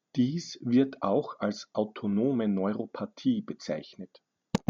Dies wird auch als autonome Neuropathie bezeichnet.